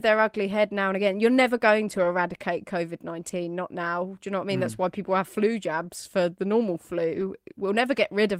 their ugly head now and again. You're never going to eradicate COVID 19, not now. Do you know what I mean? Mm. That's why people have flu jabs for the normal flu. We'll never get rid of